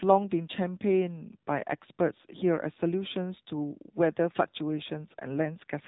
long been champion by experts here as solutions to weather fluctuations and land